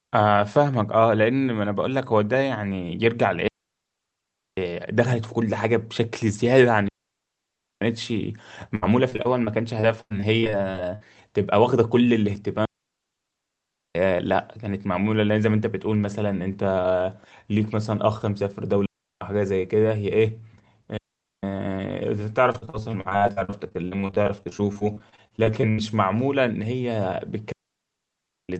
آه فاهمك اه لان ما انا بقول لك هو ده يعني يرجع لايه آه، دخلت في كل حاجه بشكل زياده عن كانتش معموله في الاول ما كانش هدفها ان هي تبقى واخده كل الاهتمام الحياه لا كانت معموله لان زي ما انت بتقول مثلا انت ليك مثلا اخ مسافر دولة او حاجة زي كده هي ايه آه، تعرف تتواصل معاه تعرف تكلمه تعرف تشوفه لكن مش معمولة ان هي بكم اللي